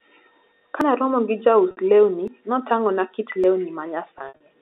Kanaromo gi jaus lewni, notang`ona kit lewni manyasani.